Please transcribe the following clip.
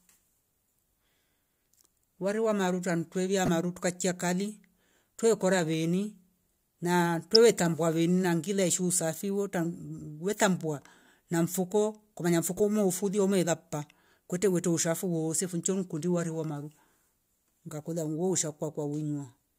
wale wamaru tchantwevia tukachia kali twekora veni na twe tambua veni nangile shu safi wo tam mhh wetambua na mfuko kumena na mfuko muwofoli meka paah kwetewete ushafo woo sufenchu kundi waruwa maru ngakola wo shakuwa kwawinywa